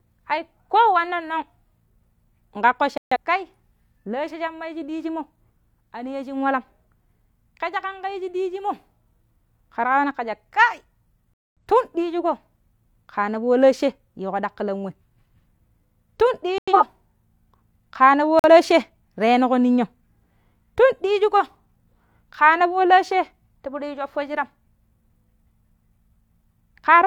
ai ko wanna no̱ng nkaƙƙo cha, la̱a̱she shi ma yiiji mo̱, a ninya̱ shin walam. Ke shi ƙanke yiiji ɗiiji mo̱ ƙeran ƙaja kai, tun, ɗiiji ko ƙaa nabu wa la̱a̱she yuƙo daƙilam wem, tun ɗiijiko ƙaa nabu wa la̱a̱she rainaƙo ninyam, tun ɗiijiko ƙaa nabu wa la̱a̱she ti fushi sho̱ppo̱ shiram. Kaar